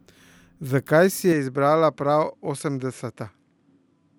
Zakaj si je izbrala prav osemdeseta?